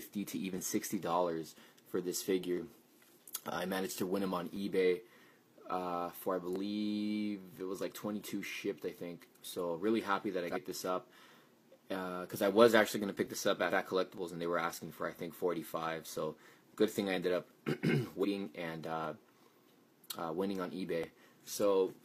fifty to even sixty dollars for this figure. I managed to win him on eBay uh, for I believe it was like 22 shipped. I think so. Really happy that I pick this up because uh, I was actually going to pick this up at Fat Collectibles and they were asking for I think 45. So good thing I ended up waiting and uh, uh, winning on eBay. So